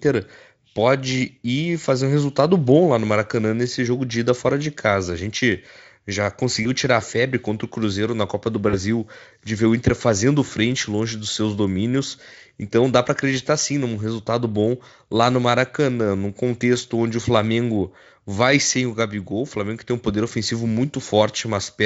Inter pode ir fazer um resultado bom lá no Maracanã nesse jogo de ida fora de casa. A gente já conseguiu tirar a febre contra o Cruzeiro na Copa do Brasil de ver o Inter fazendo frente longe dos seus domínios. Então dá para acreditar sim num resultado bom lá no Maracanã, num contexto onde o Flamengo vai sem o Gabigol. O Flamengo que tem um poder ofensivo muito forte, mas